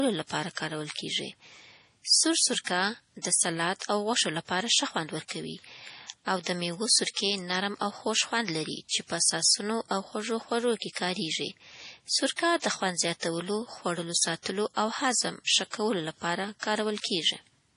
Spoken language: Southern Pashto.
لپاره کارول کېږي، سور سرکه د سالاد او غوښو لپاره ښه خوند ورکوي، او د مېوو سرکې نرم او خوږ خوند لري چې په ساسونو او خوږو خوړو کې کاریږي. سرکه د خوند زیاتولو، خوړو ساتلو او هضم ښه کولو لپاره کارول کېږي.